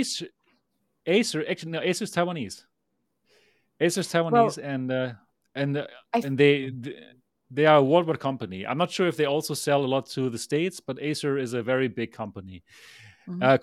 acer acer actually no is taiwanese is taiwanese well, and uh, and uh, and they, they they are a worldwide company. I'm not sure if they also sell a lot to the states, but Acer is a very big company, mm-hmm.